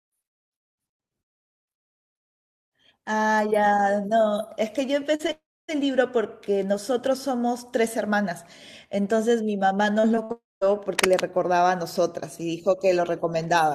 Ah, ya, no, es que yo empecé libro porque nosotros somos tres hermanas, entonces mi mamá nos lo compró porque le recordaba a nosotras y dijo que lo recomendabas,